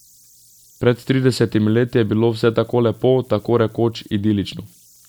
Pred tridesetimi leti je bilo vse tako lepo, tako rekoč idilično.